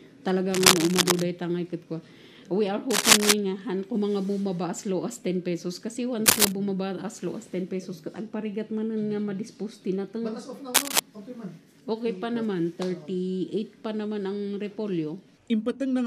Talagang ano umaduday tangay kat ko we are hoping ngayon nga, han ko mga bumaba as low as 10 pesos. Kasi once nga bumaba as low as 10 pesos, agparigat man nga madispose tinatang. Batas off lang, ma'am. Okay man. Okay pa naman, 38 pa naman ang repolyo. Impateng na